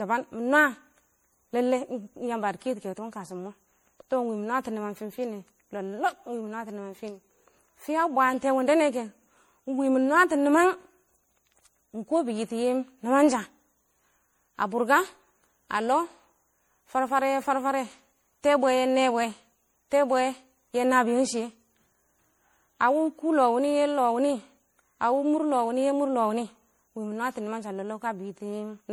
daban ɪn nwa ɪng yamba dɪ kɛ tu keto ɪng kash mɔ mɔ tɔ iɪng mɪ nwətɔ niman fɪn fini nɛ lɔb-lɔb ɪng wɪ mɪ nwatɔ nɪma fɪ nɪ ne.fɪ wɪ a bwaantɛ wɪndɛ nɛkɛ ɪng wɪ nwets nemo ɪng kɔ bɪ yɪtɔ nɪbɔ nɪmansha a bʊrka, a lɔ farfare ye fafare tebwe yɛ nebwe, tebwe yɛ nabɪyanshɪye a wɪ kʊ lɔ wɪ nɪ yɛ wɪ nɪ a wɪ mʊr lɔ wɪnɪ yɛ mʊr lɔ wɪnɪ ɪng wɪ mɪ